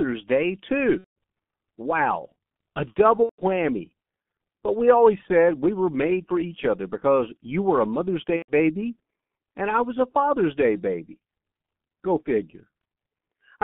Day, too. Wow, a double whammy. But we always said we were made for each other because you were a Mother's Day baby and I was a Father's Day baby. Go figure.